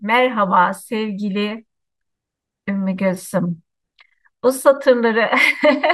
Merhaba sevgili Ümmü Gülsüm. Bu satırları